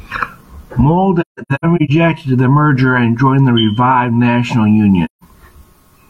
Moledet then rejected the merger and joined the revived National Union.